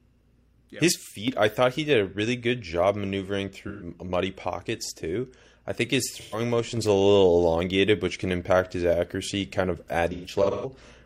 Yep. His feet, I thought he did a really good job maneuvering through muddy pockets too. I think his throwing motion's a little elongated, which can impact his accuracy kind of at each level.